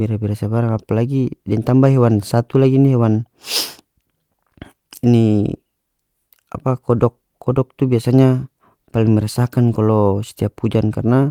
bera-bera sabarang apalgi deng tamba hewan satu lagi ini hewan ini apa kodok kodok tu biasanya paling meresahkan kalu setiap hujan karna